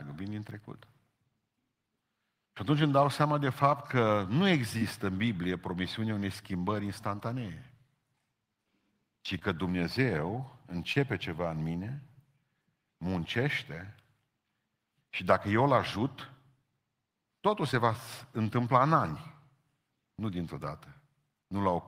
vin din trecut. Și atunci îmi dau seama de fapt că nu există în Biblie promisiunea unei schimbări instantanee ci că Dumnezeu începe ceva în mine, muncește și dacă eu îl ajut, totul se va întâmpla în ani. Nu dintr-o dată, nu la o